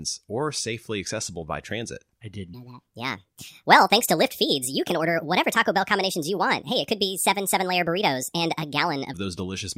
or safely accessible by transit? I did know that. Yeah, well, thanks to Lyft Feeds, you can order whatever Taco Bell combinations you want. Hey, it could be seven seven layer burritos and a gallon of those delicious